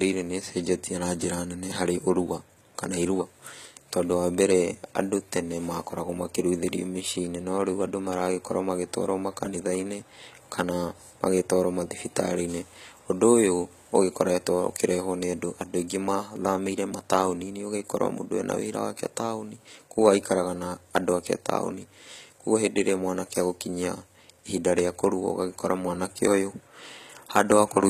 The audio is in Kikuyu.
ũndũire nĩ ĩcenjetie na njĩra nene harĩ ũrua kana irua, tondũ wa mbere, andũ makoragwo makĩruithĩrio mĩciĩ-inĩ, no rĩu andũ magĩkorwo magĩtwarwo makanitha-inĩ , kana magatwarwo mathibitarĩ-inĩ , ũndũ ũyũ ũgĩkoretwo ũkĩrehwo nĩ ũndũ andũ aingĩ mathamĩire mataũni-inĩ, ũgakora mũndũ ena wĩra wake taũni, kũgwo agaikaraga na andũ ake taũni, ũgwo hĩndĩ ĩrĩa mwanake egũkinyia ihinda rĩa kũrua ũgagĩkora mwanake ũyũ handũ ha kũruĩra